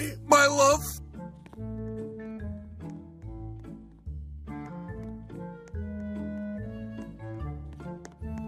my love.